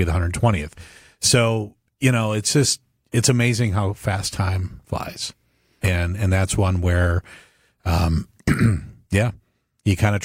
be the 120th. So, you know, it's just, it's amazing how fast time flies. And, and that's one where, um, yeah, you kind of